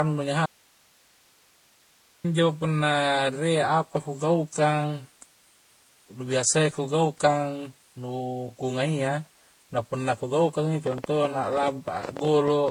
rannu nyahaku injo punna rie apa ku gaukang nu biasai ya ku gaukang nu kungai na punna kugaukangi conto na a lampa a golo